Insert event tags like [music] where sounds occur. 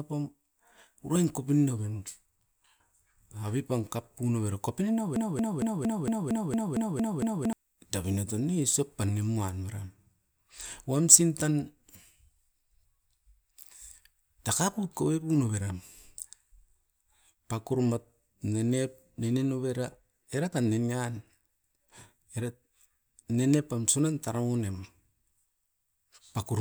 pam uruain kopin doven. Avi pan kapunovere kopini noven Davinoton ne isop pan nimu a maran. Uamsin tan dakaput koipu noveram pakurumat nene-nene novera, era tan nemian [hesitation] nene pam sunan tarounem. Pakuru